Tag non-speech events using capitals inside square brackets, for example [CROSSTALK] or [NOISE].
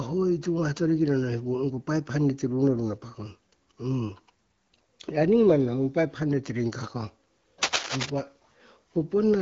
ho tiwo ngawah torikiro nohi kung ongko paipi hanreti ruu noru napa kong. [HESITATION] Aii ningi mani nohu ngong paipi hanreti ringkakong impa ho ponna